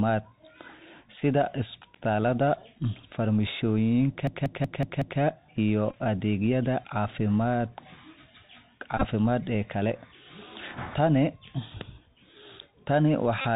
sida isbitaalada, farmashiyoyinka, iyo adeegyada cafimaad ee kale. Tani